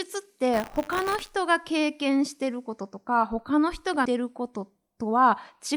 術って他の人が経験してることとか他の人がてることとは違